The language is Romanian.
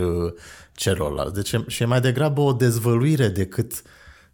uh, celorlalți. Deci și e mai degrabă o dezvăluire decât,